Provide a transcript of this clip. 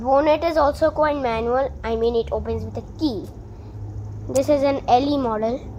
bonnet is also quite manual. I mean it opens with a key. This is an LE model.